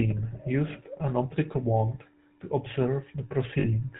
team used an optical wand to observe the proceedings